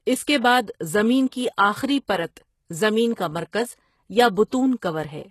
اس کے بعد زمين کی آخری پرت زمين کا مرکز یا بطون کور ہے ۔